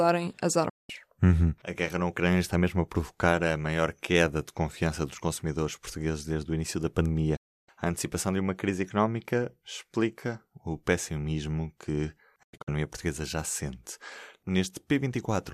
pousarem as armas. Uhum. A guerra na Ucrânia está mesmo a provocar a maior queda de confiança dos consumidores portugueses desde o início da pandemia. A antecipação de uma crise económica explica o pessimismo que a economia portuguesa já sente. Neste P24